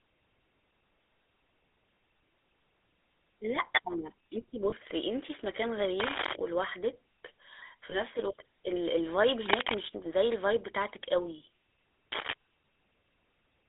لا انتي بصي انتي في مكان غريب ولوحدك في نفس الوقت ال- الفايب هناك مش زي الفايب بتاعتك قوي